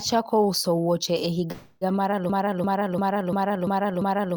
achako uso wuoche e higa mar